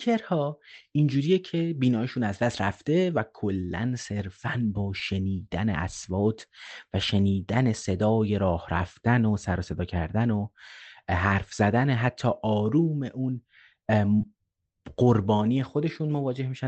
کلیکرها اینجوریه که بینایشون از دست رفته و کلا صرفا با شنیدن اسوات و شنیدن صدای راه رفتن و سر و صدا کردن و حرف زدن حتی آروم اون قربانی خودشون مواجه میشن